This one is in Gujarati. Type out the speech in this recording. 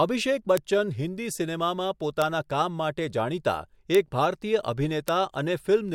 અભિષેક બચ્ચન હિન્દી સિનેમામાં પોતાના કામ માટે જાણીતા એક ભારતીય અભિનેતા અને ફિલ્મ